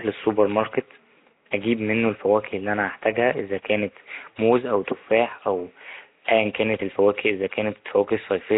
للسوبر ماركت أجيب منه الفواكه اللي أنا هحتاجها إذا كانت موز أو تفاح أو أيا كانت الفواكه إذا كانت فواكه صيفية